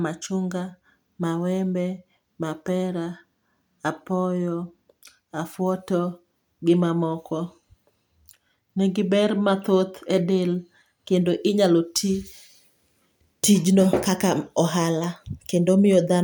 machunga, mawembe, mapera, apoyo, afwoto gi mamoko nigi ber mathoth e del kendo inyalo ti tijno kaka ohala, kendo miyo dhano